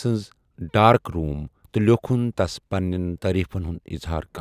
سٕنز ڈارک روٗم'تہٕ لیوُکھُِن تس ، پننین تعریفن ہُند اظہار